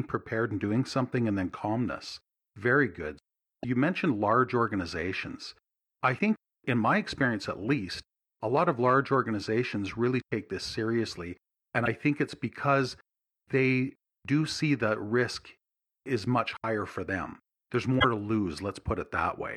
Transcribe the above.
prepared and doing something, and then calmness. Very good. You mentioned large organizations. I think, in my experience at least, a lot of large organizations really take this seriously. And I think it's because they do see the risk is much higher for them. There's more to lose, let's put it that way.